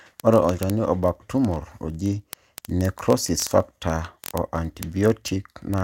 ore olchani obak tumor oji necrosis factor o antibiotuc na